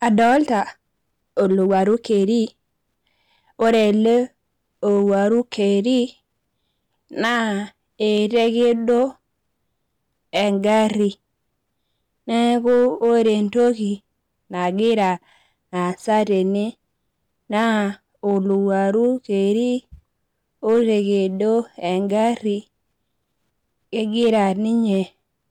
Adolita olowuaru keri, ore ele owuaru keri naa etakedo engari. Neeku ore entoki nagira aasa tene naa olowuaru keri otakedo engari egira ninye